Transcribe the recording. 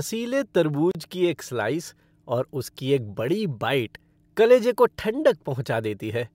रसीले तरबूज की एक स्लाइस और उसकी एक बड़ी बाइट कलेजे को ठंडक पहुँचा देती है।